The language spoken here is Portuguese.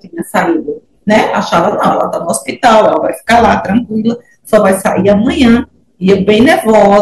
tinha saído, né? Achava, não, ela está no hospital, ela vai ficar lá tranquila, só vai sair amanhã. E eu bem nervosa.